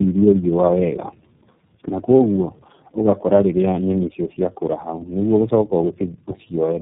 riũa wega, na koguo ũgakora rĩrĩa nyeni icio cia kũra hau, nĩguo ũgũcoka ũcioe